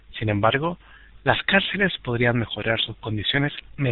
Sin embargo, las cárceles podrían mejorar sus condiciones